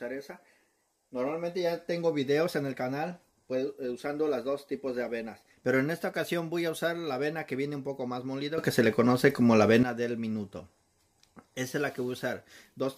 usar esa. Normalmente ya tengo videos en el canal pues, eh, usando las dos tipos de avenas. Pero en esta ocasión voy a usar la avena que viene un poco más molido, que se le conoce como la avena del minuto. Esa es la que voy a usar. Dos